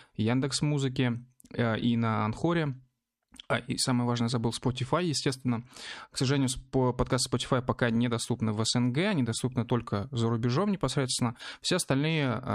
Яндекс Музыке э, и на Анхоре. А, и самое важное, забыл Spotify, естественно. К сожалению, подкасты Spotify пока недоступны в СНГ, они доступны только за рубежом непосредственно. Все остальные